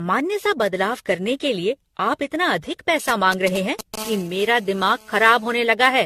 सामान्य सा बदलाव करने के लिए आप इतना अधिक पैसा मांग रहे हैं कि मेरा दिमाग खराब होने लगा है।